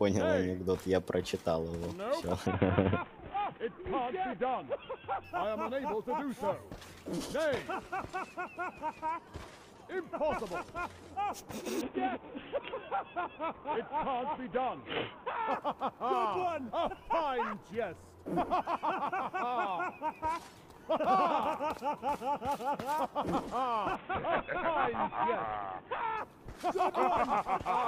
понял анекдот, я прочитал его. Все. It can't be done. I am unable to do so. Nay. Impossible. It can't be done. Good one. A fine jest. A fine jest. Good one!